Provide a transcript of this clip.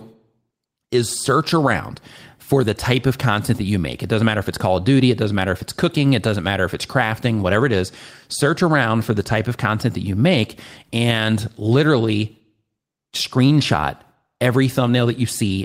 is search around for the type of content that you make. It doesn't matter if it's Call of Duty, it doesn't matter if it's cooking, it doesn't matter if it's crafting, whatever it is. Search around for the type of content that you make and literally screenshot every thumbnail that you see